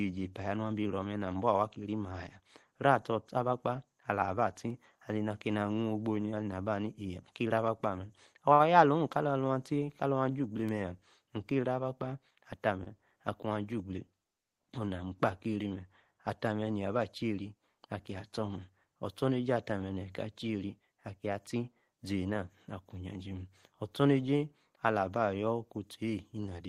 nu-ni-nie-si-epa yaa, nua-bi roo-mme, nam, bua ki-iri, ma-aya, alaah, ba atie, aleni, kay-na nuu, ooboyi, neni, aba-haa, eeh-le iki-ro, abakpa, amme, a-yah, alo-ka-la-wa-atie, aju-gbley, mme-yah iki-ri abakpa ata-mme, akua-aju-gbey, oh-nam. kpa ki-ri-mme, ata-mme, ney-ka-chery-akia-tie, zina-kwa, ijayay mme, ostornejie, ala-aba-yor. kuu-tieyi-ina-de-de